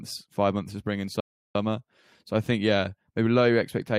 months, five months of spring and summer. So I think yeah, maybe low expectations.